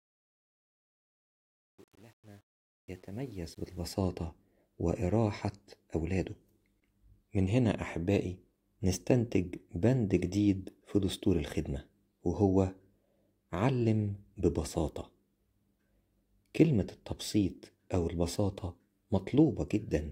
روح بسيط وإلهنا يتميز بالبساطة وإراحة أولاده من هنا أحبائي نستنتج بند جديد في دستور الخدمة وهو علم ببساطة كلمة التبسيط أو البساطة مطلوبة جدا